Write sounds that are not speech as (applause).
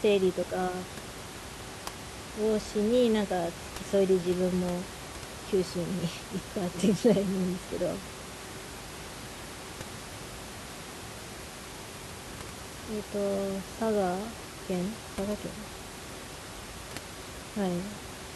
整理とかをしに、なんか、付き添いで自分も九州に (laughs) 行ったっていうぐらいなんですけど、えっと、佐賀県、佐賀県はい。